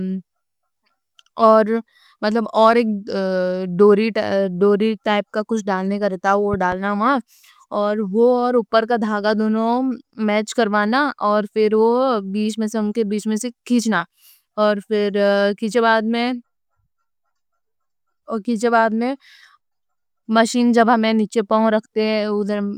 اور مطلب۔ اور ایک ڈوری ٹائپ کا کچھ ڈالنے کا رہتا ہے وہ ڈالنا۔ ہمیں اور وہ اور اوپر کا دھاگا دونوں میچ کروانا اور پھر۔ وہ ان کے بیچ میں سے کھچنا اور پھر کھچ بعد میں اور کھچ۔ بعد میں ماشین جب ہمیں نیچے پاؤں رکھتے ہیں ادھر